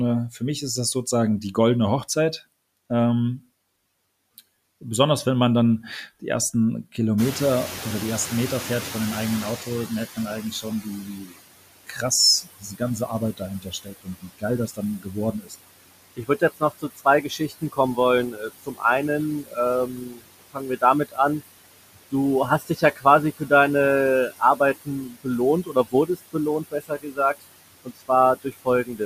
eine, für mich ist das sozusagen die goldene Hochzeit. Ähm, besonders wenn man dann die ersten Kilometer oder die ersten Meter fährt von dem eigenen Auto, merkt man eigentlich schon, wie, wie krass diese ganze Arbeit dahinter steckt und wie geil das dann geworden ist. Ich würde jetzt noch zu zwei Geschichten kommen wollen. Äh, zum einen ähm, fangen wir damit an, Du hast dich ja quasi für deine Arbeiten belohnt oder wurdest belohnt, besser gesagt. Und zwar durch Folgendes.